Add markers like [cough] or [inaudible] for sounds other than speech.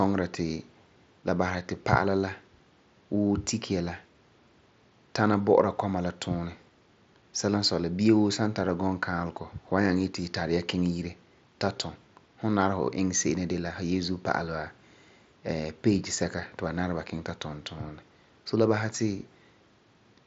la de la fu Yeesu pa'alɛ [hesitation] page sɛka ti ba nara ba kiŋɛ ta tum yuunɛ la. So, la basɛ ti